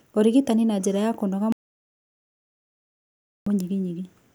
ũrigitani na njĩra ya kũnoga mũnyiginyigi